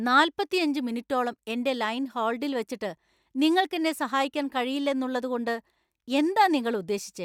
നാൽപ്പത്തിയഞ്ച് മിനിറ്റോളം എന്‍റെ ലൈൻ ഹോൾഡിൽ വച്ചിട്ട് നിങ്ങൾക്കെന്നെ സഹായിക്കാൻ കഴിയില്ലെന്നുള്ളതുകൊണ്ട് എന്താ നിങ്ങൾ ഉദ്ദേശിച്ചെ?